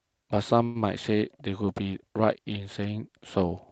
but some might say they would be right in saying so